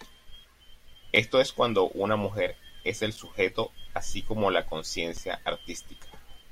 Esto es cuando una mujer es el sujeto, así como la "conciencia artística".